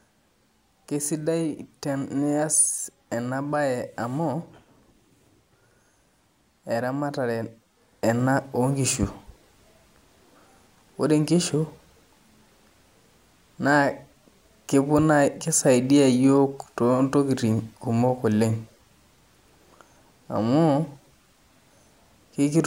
kisaidia amuu eramatare oo nkishu, ore nkishu naa kisaidia yiook too ntokitin kumok, amuu